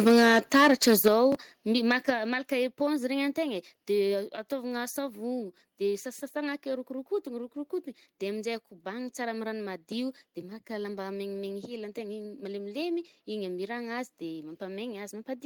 taratra zaho, mi-maka-malaka eponzy regny antegna e, de atôvigna savogno. De sasi-sasàna ake, rokorokotigna rokorokotigny de aminje kobanigny tsara amy rano madio. De maka lamba megnimegny hely antegna igny malemilemy, igny amirahagna azy de mampamegny azy, mampady